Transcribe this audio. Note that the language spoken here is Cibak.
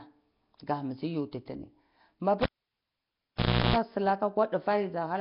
ga mbizi yutini mapir kura silaka akwa dufari da halageh